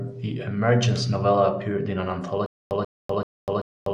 the "Emergence" novella appeared in an anthology